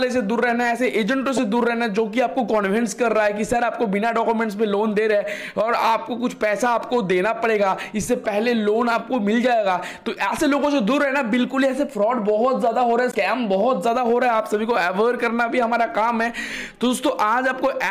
वाले से दूर रहना ऐसे एजेंटों से दूर रहना जो कि आपको कॉन्विंस कर रहा है कि सर आपको बिना डॉक्यूमेंट्स में लोन दे रहे हैं और आपको कुछ पैसा आपको देना पड़ेगा इससे पहले लोन आपको मिल जाएगा तो ऐसे लोगों से दूर रहना बिल्कुल ही ऐसे फ्रॉड बहुत ज़्यादा हो रहा है स्कैम बहुत ज़्यादा हो रहा है आप सभी को अवेयर करना भी हमारा काम है तो दोस्तों आज आपको